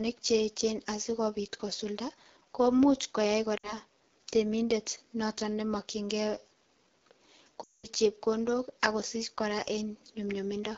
cheechen asigopit kosulda komuch koyai kora temindet noto ne makyinge kosich chepkondok ak kosich kora en nyumnyumindo.